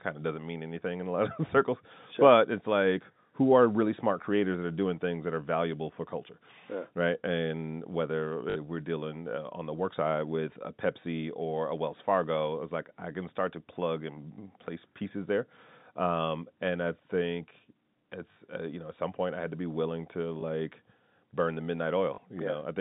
kind of doesn't mean anything in a lot of circles, sure. but it's like who are really smart creators that are doing things that are valuable for culture, yeah. right? And whether eh, we're dealing eh, on the work side with a Pepsi or a Wells Fargo, it's like I can start to plug and place pieces there. Um, and I think it's uh, you know at some point I had to be willing to like burn the midnight oil. You yeah. know, I